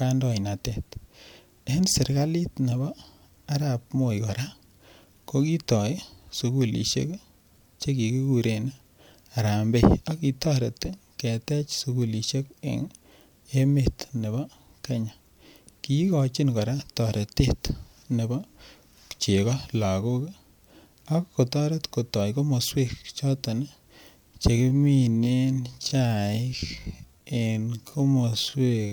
kandoinatet kora en serkalit nebo Arap Moi ko kitoi sukulisiek Che kiguren Harambe ak kitoret ketech sukulisiek en emet nebo Kenya kigochin kora toret nebo chego lagok ak kotoret kotoi komoswek choton Che kiminen chaik en komoswek